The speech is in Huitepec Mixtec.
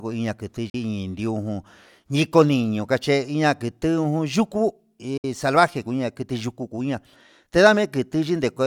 kuenda, ke te yinin ndió jun niko niño kache in ihá ketu uun kutu hé salvaje kuña xhiti yuku xukuña tendame kete'e, chinde kue